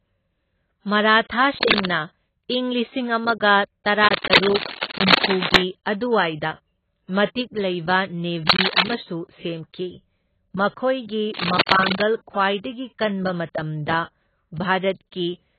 ꯃꯔꯥꯊꯥꯁꯤꯡꯅ ꯢꯪ ꯂꯤꯁꯤꯡ ꯑꯃꯒ ꯇꯔꯥꯇꯔꯨꯛ ꯍꯨꯝꯐꯨꯒꯤ ꯑꯗꯨꯋꯥꯏꯗ ꯃꯇꯤꯛ ꯂꯩꯕ ꯅꯦꯚꯤ ꯑꯃꯁꯨ ꯁꯦꯝꯈꯤ, ꯃꯈꯣꯏꯒꯤ ꯃꯄꯥꯡꯒꯜ ꯈ꯭ꯋꯥꯏꯗꯒꯤ ꯀꯟꯕ ꯃꯇꯝꯗ ꯚꯥꯔꯠꯀꯤ